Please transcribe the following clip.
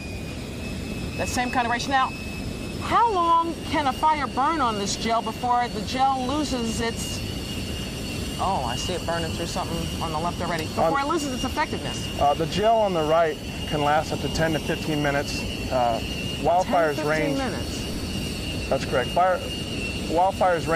that same kind of reaction. Now, how long can a fire burn on this gel before the gel loses its Oh, I see it burning through something on the left already. Before it loses its effectiveness. Uh, the gel on the right can last up to 10 to 15 minutes. Uh, wildfires 10 range. minutes. That's correct. Fire, wildfires